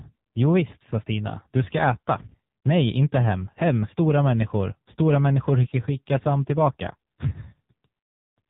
Jo visst, sa Stina. Du ska äta. Nej, inte hem. Hem, stora människor. Stora människor skicka Sam tillbaka.